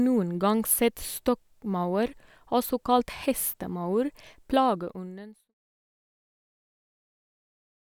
noen gang sett stokkmaur, også kalt hestemaur, plageånden som liker å spise seg inn i